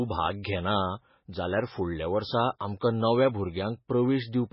भाग घेना जाल्यार फुडल्या वर्सा आमकां नव्या भुरग्यांक प्रवेश